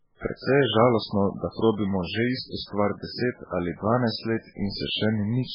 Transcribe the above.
Precej je žalostno, da trobimo že isto stvar deset ali dvanajst let in se še ni nič